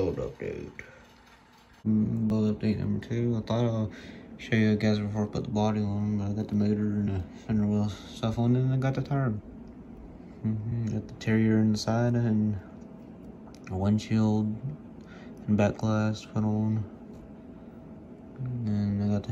build update. Mm, build update number two, I thought I'll show you guys before I put the body on, but I got the motor and the fender wheel stuff on, and I got the tire Mm -hmm. Got the terrier inside and a windshield and back glass put on. And I got the